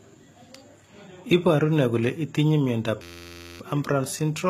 Iporu ne kole itinye miondap Ambras syndrome?